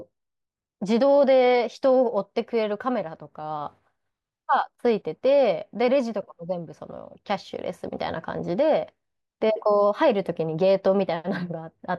う、自動で人を追ってくれるカメラとか、がついてて、で、レジとかも全部そのキャッシュレスみたいな感じで、で、こう入るときにゲートみたいなのがあ